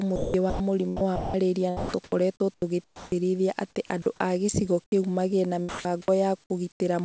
mũingĩ wa mũrimũ wa malaria na tũkoretwo tũgĩtĩtĩrithia atĩ andũ a gĩcigo kĩu magĩe na mĩbango ya kũgitĩra